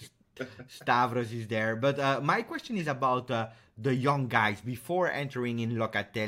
Stavros is there. But uh, my question is about uh, the young guys before entering in Locatelli,